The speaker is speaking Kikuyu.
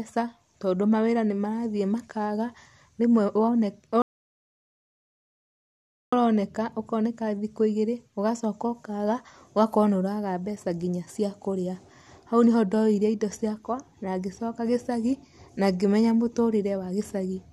mbeca tondũ mawĩra nĩ marathiĩ makaga, rĩmwe ũroneka ũkoneka thikũ igĩrĩ ũgacoka ũkaga, ũgakorwo nĩũraga mbeca nginya ciakũrĩa, hau nĩhondoire indo ciakwa na ngĩcoka gĩcagi na ngĩmenya mũtũrĩre wa gĩcagi